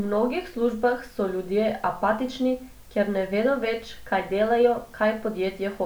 mnogih službah so ljudje apatični, ker ne vedo več, kaj delajo, kaj podjetje